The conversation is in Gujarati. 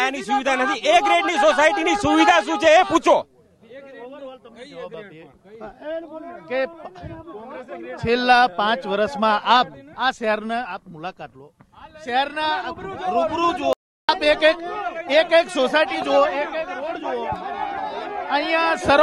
પાયાની સુવિધા નથી એ ગ્રેડની સોસાયટીની સુવિધા શું છે એ પૂછો કે છેલ્લા પાંચ વર્ષમાં આપ આ શહેરને આપ મુલાકાત લો શહેરના રૂબરૂ જુઓ આપ એક એક એક એક સોસાયટી જુઓ એક એક રોડ જુઓ અહીંયા